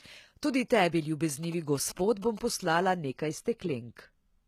Tudi Tebi, ljubeznivi gospod, bom poslala nekaj steklenk.